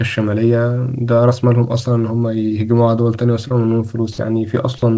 الشمالية ده رأس مالهم أصلا إن هم يهجموا على دول تانية ويسرقوا منهم فلوس يعني في أصلا